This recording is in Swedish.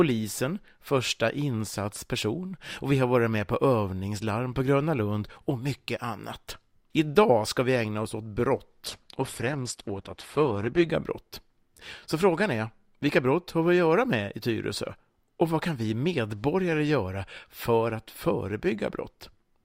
polisen, första insatsperson och vi har varit med på övningslarm på Gröna Lund och mycket annat. Idag ska vi ägna oss åt brott och främst åt att förebygga brott. Så frågan är, vilka brott har vi att göra med i Tyresö? Och vad kan vi medborgare göra för att förebygga brott?